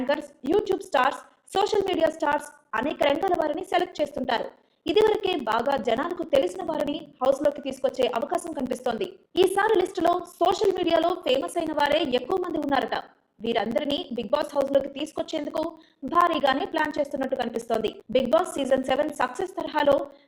anchors YouTube stars social media stars అనేక రంగాల వారిని సెలెక్ట్ చేస్తుంటారు ఇదివరకే బాగా జనాలకు తెలిసిన వారిని హౌస్ లోకి తీసుకొచ్చే అవకాశం కనిపిస్తోంది ఈసారి లిస్టులో సోషల్ మీడియాలో ఫేమస్ అయిన వారే ఎక్కువ మంది ఉన్నారట వీరందరినీ బిగ్ బాస్ హౌస్ లోకి తీసుకొచ్చేందుకు భారీగానే ప్లాన్ చేస్తున్నట్టు కనిపిస్తోంది Bigg Boss season seven success తరహాలో